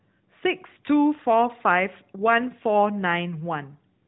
six two four five one four nine one